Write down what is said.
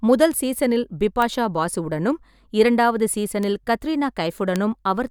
முதல் சீசனில் பிபாஷா பாசுவுடனும், இரண்டாவது சீசனில் கத்ரீனா கைஃபுடனும் அவர்